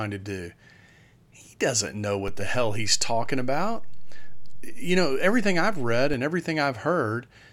to do. He doesn't know what the hell he's talking about. You know, everything I've read and everything I've heard,